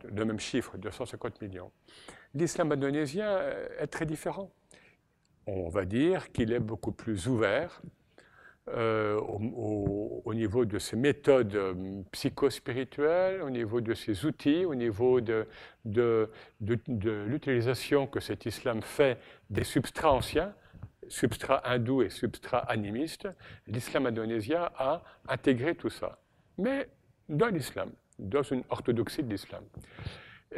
le même chiffre, 250 millions. L'islam indonésien euh, est très différent. On va dire qu'il est beaucoup plus ouvert euh, au, niveau de ses méthodes psychospirituelles, au niveau de ses outils, au niveau de l'utilisation que cet islam fait des substrats anciens substrat hindou et substrat animiste, l'islam indonésien a intégré tout ça, mais dans l'islam, dans une orthodoxie de l'islam.